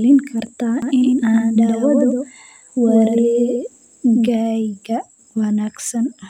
talin kartaa in aan daawado wareeggeyga wanaagsan